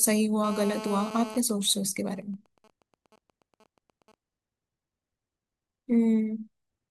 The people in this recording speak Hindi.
सही हुआ गलत हुआ आप क्या सोचते हो इसके बारे में हम्म